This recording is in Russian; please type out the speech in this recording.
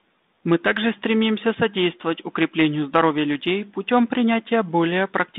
Мы также стремимся содействовать укреплению здоровья людей путем принятия более